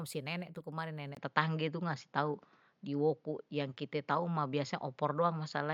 sama si nenek tuh kemarin nenek tetangge itu ngasih tahu iwoku yang kita tahu mah biasanya opor doang masalahnya